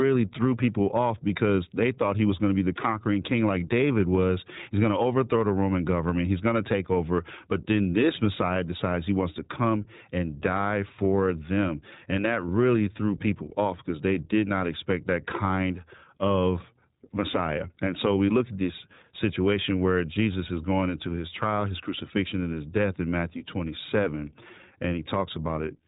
really threw people off because they thought he was going to be the conquering king like David was. He's going to overthrow the Roman government, he's going to take over. But then this Messiah decides he wants to come and die for them. And that really threw people off because they did not expect that kind of Messiah. And so we look at this situation where Jesus is going into his trial, his crucifixion, and his death in Matthew 27, and he talks about it